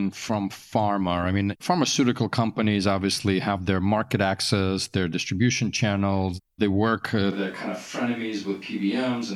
from pharma? I mean, pharmaceutical companies obviously have their market access, their distribution channels. They work, uh, they're kind of frenemies with PBMs, and